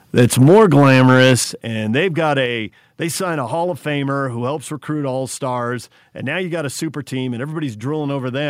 that's more glamorous and they've got a they sign a hall of famer who helps recruit all stars and now you got a super team and everybody's drilling over them